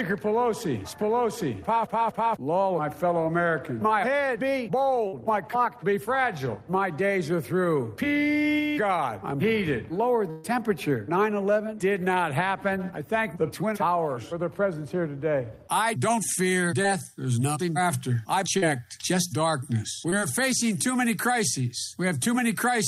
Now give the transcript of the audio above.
Pelosi, Pelosi, pop, pop, pop. Lol, my fellow American. My head be bold, my cock be fragile. My days are through. P God, I'm heated. Lower the temperature. 9/11 did not happen. I thank the Twin Towers for their presence here today. I don't fear death. There's nothing after. I checked. Just darkness. We are facing too many crises. We have too many